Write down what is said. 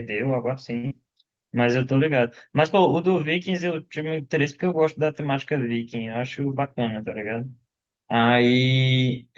perdeu, algo assim. Mas eu tô ligado. Mas, pô, o do Vikings eu tive um interesse porque eu gosto da temática Viking. Eu acho bacana, tá ligado? Aí,